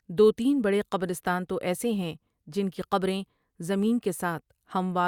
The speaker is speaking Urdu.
دو تین بڑے قبرستان تو ایسے ہیں جن کی قبریں زمین کے ساتھ ھموار